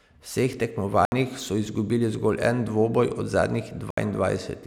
V vseh tekmovanjih so izgubili zgolj en dvoboj od zadnjih dvaindvajsetih.